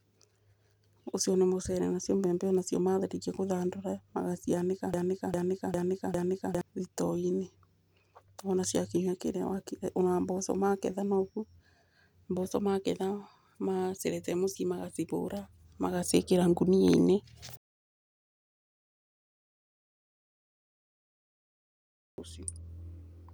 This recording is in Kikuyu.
Ũcio nĩ mũcere, nacio mbembe marĩkia gũcithandũra, magacianĩka thitoo-inĩ. Ona mboco magetha noguo. Mboco magetha magacirete mũciĩ magacihũra, magaciĩkĩra ngũnia-inĩ.